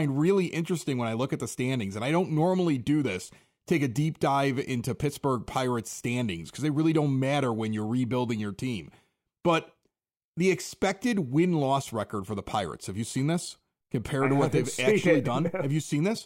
really interesting when I look at the standings, and I don't normally do this, take a deep dive into Pittsburgh Pirates standings because they really don't matter when you're rebuilding your team. But the expected win loss record for the Pirates, have you seen this compared to what they've actually it. done? have you seen this?